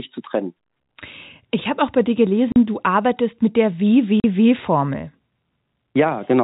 nicht zu trennen. Ich habe auch bei dir gelesen, du arbeitest mit der WWW-Formel. Ja, genau.